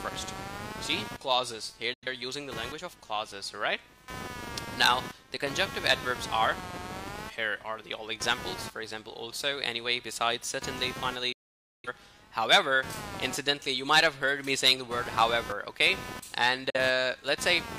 first. See clauses here are using the language of clauses right. Now the conjunctive adverbs are here are the all examples for example also anyway besides certainly finally however incidentally you might have heard me saying the word however okay and uh, let's say